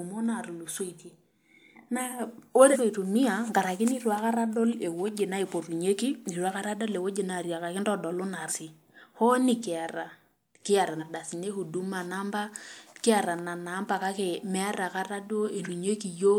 kumok natulusoitie ,ore eitu aitumiyia nkaraki neitu aikata adol eweji naipotunyeki, eitu aikata adol eweji natiakaki intodolu ina ardasi hoo nikiata .kiata ardasi kiata nena amba kake meeta duo aikata enaipotunyeki yiook